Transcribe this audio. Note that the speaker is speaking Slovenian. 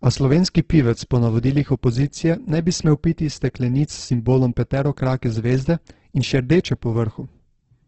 A slovenski pivec po navodilih opozicije ne bi smel piti iz steklenic s simbolom peterokrake zvezde in še rdeče povrhu.